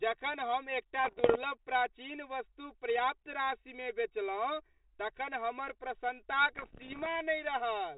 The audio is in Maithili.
जखन हम एकटा दुर्लभ प्राचीन वस्तु पर्याप्त राशिमे बेचलहुँ तखन हमर प्रसन्नताक सीमा नहि रहल।